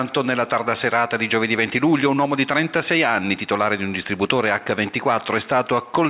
nella tarda serata di giovedì 20 luglio, un uomo di 36 anni, titolare di un distributore H24, è stato